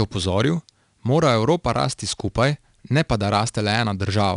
opozoril, mora Evropa rasti skupaj, ne pa da raste le ena država.